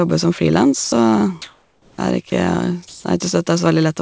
jobber som freelance, så er det ikke a s er det ikke støtt det er så veldig lett